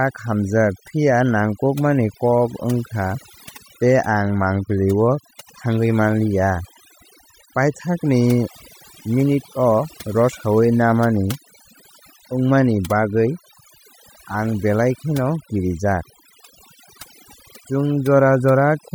khamjak. Phiya nangkuk mani kok wngkha tei ang mang pili o thangwi manliya. Paithakni minute o rosai namani wngmani bagwi ang belai kheno kirijak. Chwng jora jora